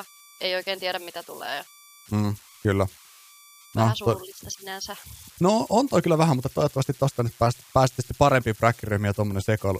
Ei oikein tiedä, mitä tulee. Mm, kyllä. No, vähän surullista to... sinänsä. No on toi kyllä vähän, mutta toivottavasti tuosta nyt päästä, päästä sitten parempiin frackiryhmiin ja tuommoinen sekoilu,